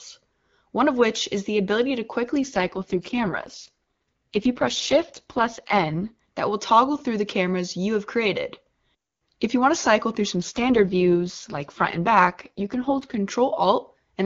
one of which is the ability to quickly cycle through cameras. If you press Shift plus N, that will toggle through the cameras you have created. If you want to cycle through some standard views, like front and back, you can hold Ctrl Alt and